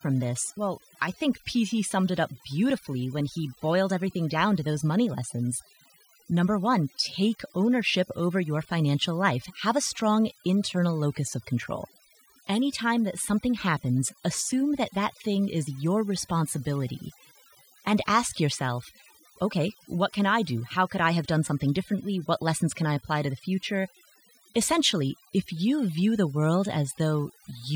from this? Well, I think PT summed it up beautifully when he boiled everything down to those money lessons. Number one, take ownership over your financial life. Have a strong internal locus of control. Anytime that something happens, assume that that thing is your responsibility and ask yourself, okay, what can I do? How could I have done something differently? What lessons can I apply to the future? Essentially, if you view the world as though you